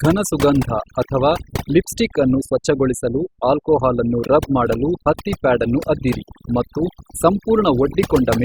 ಘನ ಸುಗಂಧ ಅಥವಾ ಲಿಪ್ಸ್ಟಿಕ್ ಅನ್ನು ಸ್ವಚ್ಛಗೊಳಿಸಲು, ಆಲ್ಕೋಹಾಲ್ ಅನ್ನು ರಬ್ ಮಾಡಲು ಹತ್ತಿ ಪ್ಯಾಡ್ ಅನ್ನು ಅದ್ದಿರಿ ಮತ್ತು ಸಂಪೂರ್ಣ ಒಡ್ಡಿಕೊಂಡ